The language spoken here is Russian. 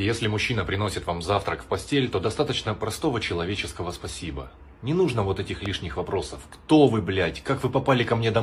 если мужчина приносит вам завтрак в постель, то достаточно простого человеческого спасибо. Не нужно вот этих лишних вопросов. Кто вы, блядь? Как вы попали ко мне